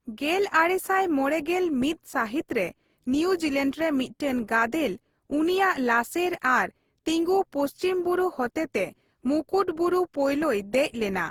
ᱜᱮᱞ ᱟᱨᱮ ᱥᱟᱭ ᱢᱚᱲᱮ ᱜᱮᱞ ᱢᱤᱛ ᱥᱟᱹᱦᱤᱛᱨᱮ ᱱᱤᱭᱩᱡᱤᱞᱮᱰ ᱨᱮ ᱢᱤᱫᱴᱮᱱ ᱜᱟᱫᱮᱞ ᱩᱱᱤᱭᱟᱜ ᱞᱟᱥᱮᱨ ᱟᱨ ᱛᱤᱸᱜᱩ ᱯᱚᱪᱷᱤᱢ ᱵᱩᱨᱩ ᱦᱚᱛᱮᱛᱮ ᱢᱩᱠᱩᱴ ᱵᱩᱨᱩ ᱯᱳᱭᱞᱳᱭ ᱫᱮᱡ ᱞᱮᱱᱟ